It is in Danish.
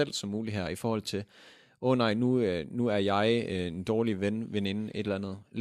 selv som muligt her, i forhold til, åh oh, nej, nu, øh, nu er jeg øh, en dårlig ven, veninde, et eller andet.